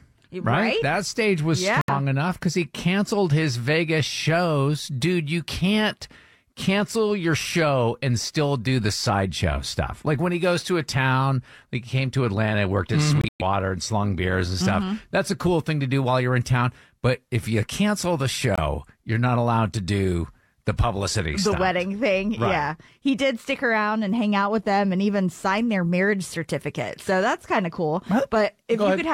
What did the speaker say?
Right? right? That stage was yeah. strong enough because he canceled his Vegas shows. Dude, you can't cancel your show and still do the sideshow stuff. Like when he goes to a town, like he came to Atlanta, worked at mm. Sweetwater and slung beers and stuff. Mm-hmm. That's a cool thing to do while you're in town. But if you cancel the show, you're not allowed to do the publicity the stopped. wedding thing right. yeah he did stick around and hang out with them and even sign their marriage certificate so that's kind of cool what? but if Go you ahead. could